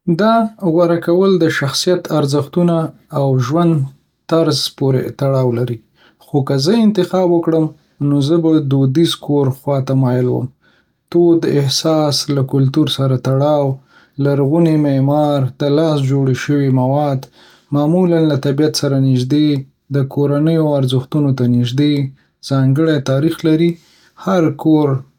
دا غوره کول د شخصیت، ارزښتونو، او ژوند‌طرز پورې تړاو لري, خو که زه انتخاب وکړم، نو زه به د دودیز کور خوا ته مایل وم تود احساس، له کلتور سره تړاو. لرغونی معمار، د لاس جوړ شوي مواد. معمولا له طبیعت سره نږدې، د کورنیو ارزښتونو ته نږدې. ځانګړی تاریخ لري, د هر کور